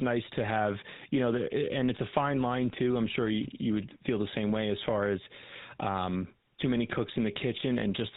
nice to have you know the, and it's a fine line too i'm sure you, you would feel the same way as far as um, too many cooks in the kitchen and just